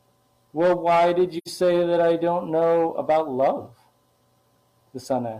"Well, why did say that I don't know about love?" the sun